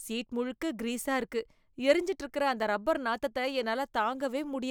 seat முழுக்க கிரீஸா இருக்கு, எரிஞ்சுட்டு இருக்குற அந்த ரப்பர் நாத்தத்த என்னால தாங்கவே